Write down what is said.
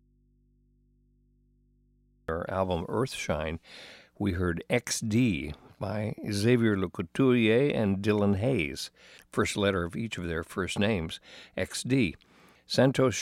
their album Earthshine. We heard XD by Xavier Lecouturier and Dylan Hayes, first letter of each of their first names, XD. Santosh